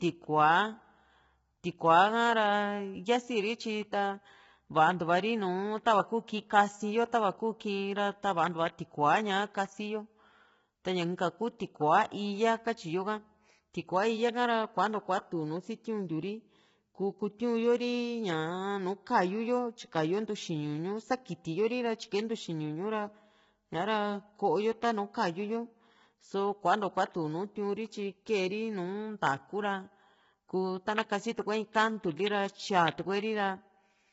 tikuaa tikuaa ra yasiri tyi ta vantuari nùù tava i kuu kii´n kasi yo tava ii kuu kii´n ra vantua tikua ña kasiyo taña inka ku tikua íya katyi yo ka tikua íya ka´ra kuantua kuatu nu sitiuntiu ri ku kutiuyo ri ñaa nuu ka´yu yo tyikayo ntuxi ñuñu sakitiyo ri ra tyika yo ntuxi ñuñu ra sa´ra ko´o yo tanu ka´yu yo só kuantua kuatu nu tiun´ri tyi keeri nùù ntaa´ku ra kuu tana kasitukue kantuli ra tyaatuer´i ra